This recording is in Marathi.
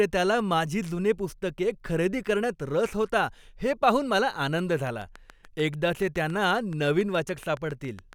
माझी जुनी पुस्तके खरेदी करण्यात रस होता हे पाहून मला आनंद झाला. एकदाचे त्यांना नवीन वाचक सापडतील.